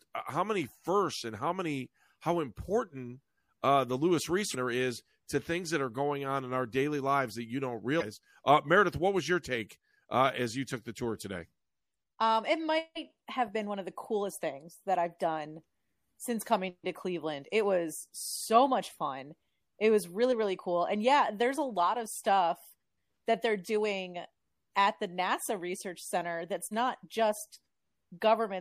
uh, how many firsts and how many how important uh, the Lewis Research Center is to things that are going on in our daily lives that you don't realize. Uh, Meredith, what was your take uh, as you took the tour today? Um, it might have been one of the coolest things that I've done since coming to Cleveland. It was so much fun. It was really, really cool. And yeah, there's a lot of stuff that they're doing at the NASA Research Center that's not just government